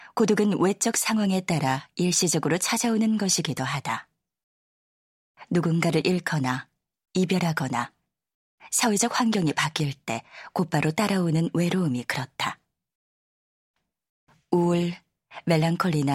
고독은 외적 상황에 따라 일시적으로 찾아오는 것이기도 하다. 누군가를 잃거나 이별하거나 사회적 환경이 바뀔 때 곧바로 따라오는 외로움이 그렇다. 우울, 멜랑콜리나